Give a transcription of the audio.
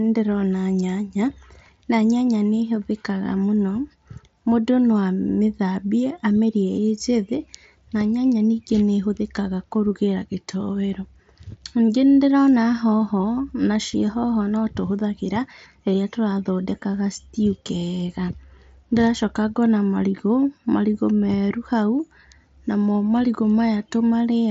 nĩ ndĩrona nyanya, na nyanya nĩ ĩhũthĩkaga mũno, mũndũ no amĩthambie, amĩrĩe ĩ njĩthĩ, na nyanya ningĩ nĩhũthĩkaga kũrugĩra gĩtowero. Ningĩ nĩndĩrona hoho, nacio hoho no tũhũthagĩra, rĩrĩa tũrathodeka ga stew kega. Ndĩracoka ngona marigũ, marigũ meru hau, namo marigũ maya tũmarĩaga